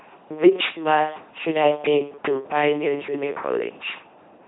Which Bus should I Take to Pioneer Junior College